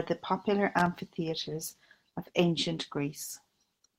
the popular amphitheatres of ancient Greece.